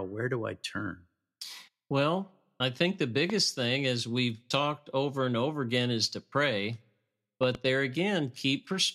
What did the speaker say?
Where do I turn?" Well, I think the biggest thing as we've talked over and over again is to pray. But there again, keep